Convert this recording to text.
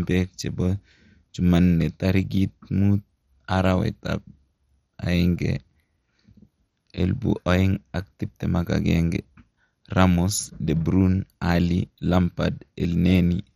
chumbek chebo chumanne tarikit 05.01.2021: Ramos, De Bruyne, Alli, Lampard, Elneny,